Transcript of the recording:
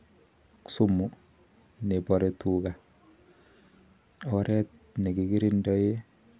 oret nekipareen